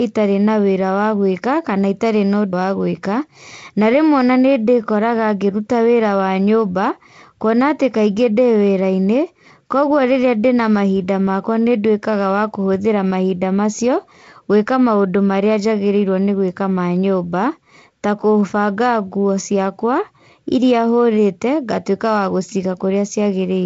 itarĩ na wĩra wa gũika kana itarĩ na ũndũ wa guika, na rĩmwe ona nĩ ndĩkoraga ngĩruta wĩra wa nyũmba, kuona atĩ kaingĩ ndĩ wĩrainĩ, koguo rĩrĩa ndĩna mahinda makwa nĩnduĩkaga wa kũhũthĩra mahinda macio, gwĩka maũndũ marĩa njagĩrĩirwo gwĩka ma nyũmba ta gũbanga nguo ciakwa iria hũrĩte, ngatuĩka wa gũciga kũrĩa ciagĩrĩirwo.